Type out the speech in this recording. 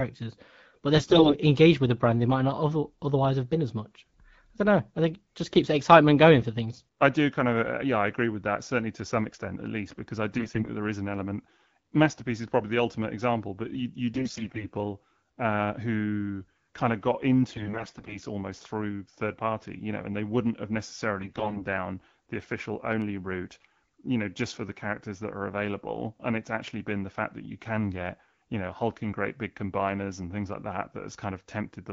characters, but they're still engaged with the brand. They might not other- otherwise have been as much. I don't know. I think just keeps excitement going for things. I do kind of, uh, yeah, I agree with that, certainly to some extent at least, because I do think that there is an element. Masterpiece is probably the ultimate example, but you, you do see people uh, who kind of got into Masterpiece almost through third party, you know, and they wouldn't have necessarily gone down the official only route you know, just for the characters that are available. And it's actually been the fact that you can get, you know, hulking great big combiners and things like that that has kind of tempted them